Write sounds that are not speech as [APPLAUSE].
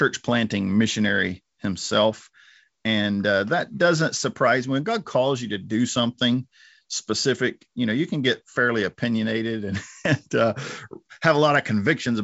church planting missionary himself. And uh, that doesn't surprise me. When God calls you to do something, specific you know you can get fairly opinionated and, [LAUGHS] and uh, have a lot of convictions